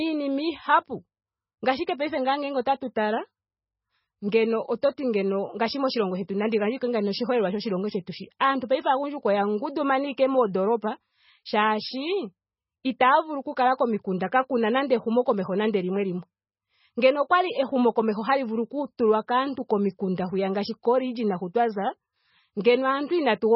miinima oyindji. Ngaashi ashike paife nge ngele otatu tala ngeno oto ti ngeno ngaashi moshilongo shetu naandi gandje ashike oshiholelwa shoshilongo shetu shi. aantu paife aagundjuka oya ngundumana ashike moondoolopa shaashi itaya vulu oku kala komikunda. kakuna nando ehumokomeho nando limwe limwe. Ngele okwali ehumokomeho hali vuu okutulwa kaantu komikunda hwiya ngaashi ko region hu twa za. ngeno aantu inatu